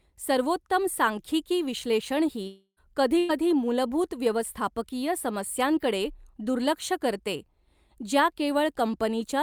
सर्वोत्तम सांख्यिकी विश्लेषणही कधीकधी मूलभूत व्यवस्थापकीय समस्यांकडे दुर्लक्ष करते, ज्या केवळ कंपनीच्या